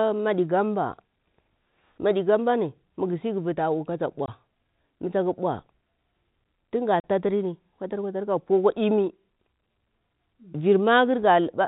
madigamba madigambani mu gasi ga vutuni ata u kata ɓau mu tak ɓau tunga taturini kutur kutur akwa imi vir vir maƙar